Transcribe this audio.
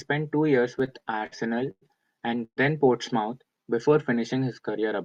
spent two years with Arsenal and then Portsmouth before finishing his career